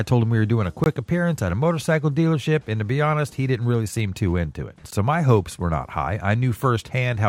told him we were doing a quick appearance at a motorcycle dealership, and to be honest, he didn't really seem too into it. So my hopes were not high. I knew firsthand how